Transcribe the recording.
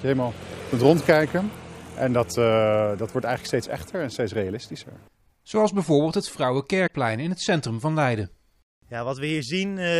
je helemaal kunt rondkijken. En dat, eh, dat wordt eigenlijk steeds echter en steeds realistischer. Zoals bijvoorbeeld het Vrouwenkerkplein in het centrum van Leiden. Ja, wat we hier zien eh,